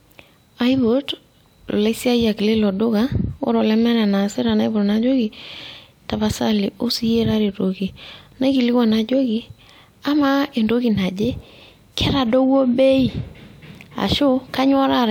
Aipot, ilaosiayiak leilo duka. Ore olemeeta enaasita najoki, tapasali, wou siyie taretoki. Naikilikwan najoki, amaa entoki naje, ketadowuo bei? Ashu kanyioo taata